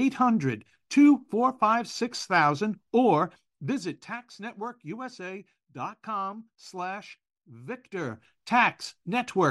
eight hundred two four five six thousand, or visit taxnetworkusa.com slash victor